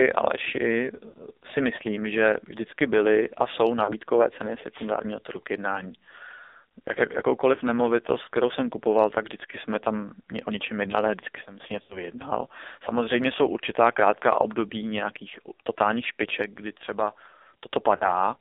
Aleši, eh, si myslím, že vždycky byly a jsou nabídkové ceny sekundárního trhu k jednání. Jak, jakoukoliv nemovitost, kterou jsem kupoval, tak vždycky jsme tam o něčem jednali a vždycky jsem si něco vyjednal. Samozřejmě jsou určitá krátká období nějakých totálních špiček, kdy třeba toto padá.